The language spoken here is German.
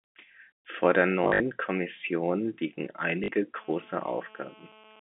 Vor der neuen Kommission liegen einige große Aufgaben.